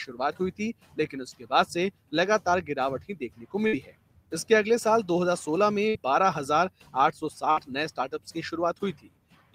शुरुआत हुई थी लेकिन उसके बाद से लगातार गिरावट ही देखने को मिली है इसके अगले साल 2016 में 12,860 नए स्टार्टअप्स की शुरुआत हुई थी